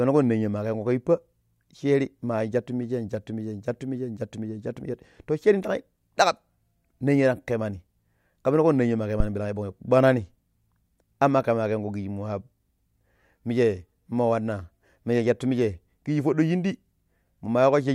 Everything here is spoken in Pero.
pengo ninya̱ ma ƙenƙo ƙa yuppa̱ shirii ma shatu minje shatu minje dan shatu minje shatu minje too sherii nɗang ywu ɗaƙam ninya̱ tank ƙemani ƙa penuƙo nin ya̱ ma ƙemanim yaɓong'i kpaneko ama ƙema̱ ƙenƙo ƙishi minje mowanna minje shatu mije kiji foɗɗo shindi muni mayioƙ sha